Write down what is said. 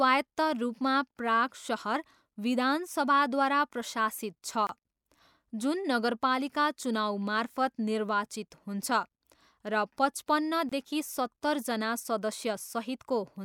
स्वायत्त रूपमा प्राग सहर विधानसभाद्वारा प्रशासित छ, जुन नगरपालिका चुनाउमार्फत निर्वाचित हुन्छ र पचपन्नदेखि सत्तरजना सदस्यसहितको